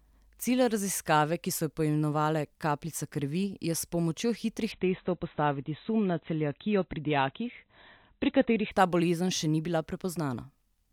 Cilj raziskave, ki so jo poimenovali Kapljica krvi, je s pomočjo hitrih testov postaviti sum na celiakijo pri dijakih, pri katerih ta bolezen še ni bila prepoznana.